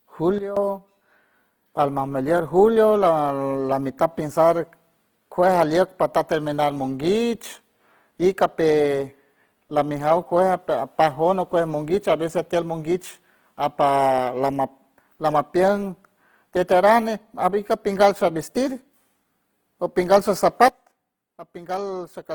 julio almaj mueleck julio la mita pensar kuej alieck pata terminar monguich, ikape la mi jaw kuej apa- apaj kuel tiel monguich a veces tiel monguich apa lama lama pien tiet tirang abica piengal tiel vestid apingal sasapat, apingal sa